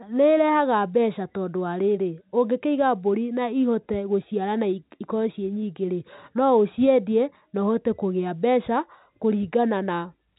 nĩĩrehaga mbeca tondũ wa rĩrĩ, ũngĩkĩiga mbũri na ihote gũciarana-rĩ ikorwo ciĩ nyingĩ-rĩ, no ũciendie na ũhote kũgĩa mbeca kũringana na